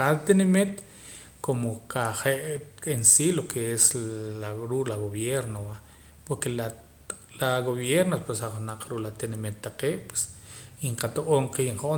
cada tinimit como nqaa je' en si reh ruu' la gobierno va porque la gobierno pues ojonaq ruu' la tinimit taqee' pues nqato'oom qiib' hoj